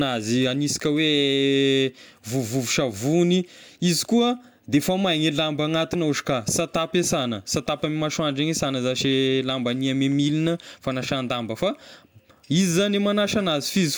aminazy haniasika hoe vovovo-savogny, izy koa de efa maigna ny lamba agnatiny ao izy ka sy atapy e sana, sy atapy ame masoandro igny sana zagny zashy lamba ny ame miligna fanasan-damba, fa izy zagny magnasa anazy fa izy